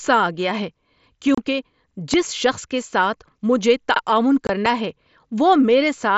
آ گیا ہے کیونکہ جس شخص کے ساتھ مجھے تعاون کرنا ہے وہ میرے ساتھ